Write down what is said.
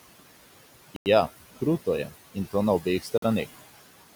Ja, kruto je, in to na obeh straneh.